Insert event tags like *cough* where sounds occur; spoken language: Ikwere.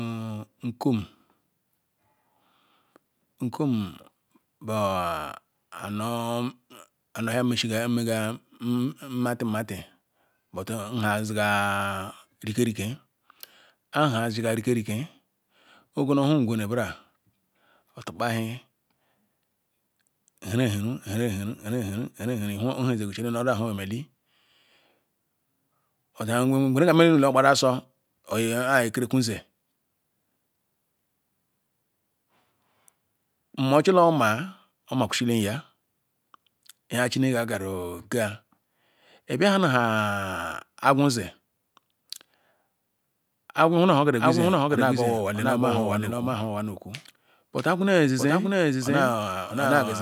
*hesitation* nkum nkom boh anoh anoh ohia moshi nmeshiga nmati mati but nbeziga ikerike aba ishiga ikerike ogene ohu ngwere ngara otu kpa eyi here ehere herereheue iche nu oza bujo emeli ngwere kam nme nuru ogbara asor or ah ikereku zi nmo chila omu-sh omakwishiem yah nha chineke nganu keh ibiahana agwuzi agwu nhu hoh gora izeh omah aga owah owah le omah nhe owah ne ku but agruu neh zeh zeh ma mah gaze